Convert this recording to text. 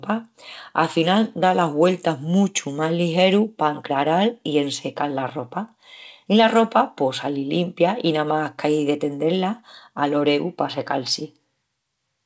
ropa. Afinal da las güeltas muchu más ligeru pa encraral i ensecal la ropa. I la ropa pos sali limpia i namás qu'ai de tendé-la al oreu pa secal-si.